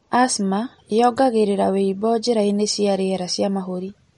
Asthma yongagĩrĩra wĩimbo njĩrainĩ cia riera cia mahũri.